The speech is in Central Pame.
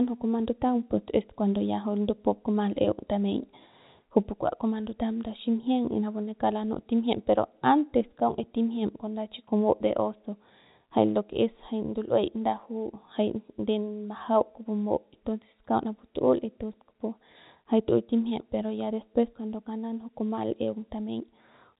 juy kuma ndutaung pues es cuando juy ya ndupup kuma l'eung tameiñ kujupu kua kuma ndutam nda ximjieng y napu ne kauk lanu'u timjieng pero antes kaung es timjiem con nda chi kumu de oso jay lo que es jay ndul'uey nda ju jay de majau kupu mu'u entonces kauk napu tu'ul esntons kupu jay tu'uem timjien pero ya después cuando kanan juy kuma l'eung tameiñ